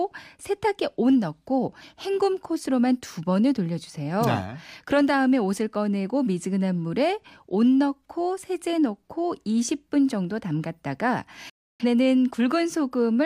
세탁기 옷 넣고 헹굼 코스로만 두 번을 돌려주세요. 네. 그런 다음에 옷을 꺼내고 미지근한 물에 옷 넣고 세제 넣고 20분 정도 담갔다가 이번에는 굵은 소금을